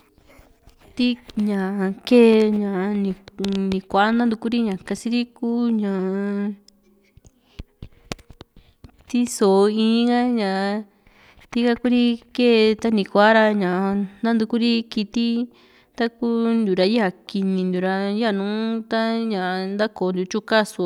ti ña kee ña ni kua nantuku ri ña kasiri kuu ñaa ti so´o in ha ña ti´ha Kuri kee ni kuara ña nantukuri kiti ta´ku na yaa kini ntiura yanu ta´ña nakontiu tyu kaa so´o